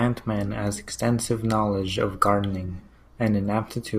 Plantman has extensive knowledge of gardening, and an aptitude